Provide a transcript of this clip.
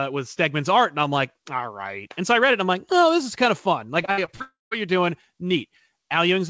was Stegman's art, and I'm like, all right. And so I read it, and I'm like, oh, this is kind of fun. Like I appreciate what you're doing. Neat. Al Ewing's